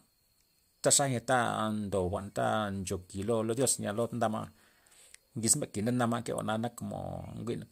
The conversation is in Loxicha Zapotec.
taxa nya ndob jwa'n ta ncho ki lo dios nya ned nda ma' ngiz ma' ki na ndana' thi jwa'na nak komo jwi'n